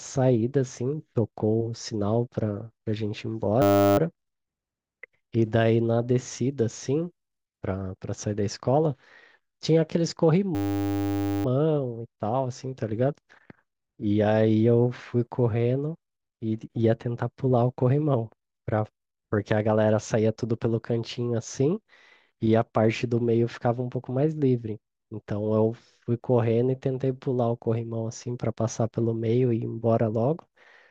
saída, assim, tocou o sinal pra, pra gente ir embora. E daí na descida, assim, pra, pra sair da escola, tinha aqueles corrimão e tal, assim, tá ligado? E aí eu fui correndo e ia tentar pular o corrimão. Pra, porque a galera saía tudo pelo cantinho assim, e a parte do meio ficava um pouco mais livre. Então eu fui correndo e tentei pular o corrimão assim pra passar pelo meio e ir embora logo.